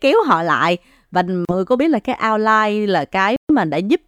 kéo họ lại và mọi người có biết là cái outline là cái mà đã giúp